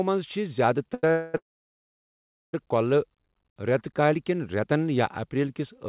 منٛز چھِ زِیٛادٕ تَر كو٘لہٕ رٮ۪تہٕ کٲلہِ کٮ۪ن رٮ۪تَن یا اپریل کِس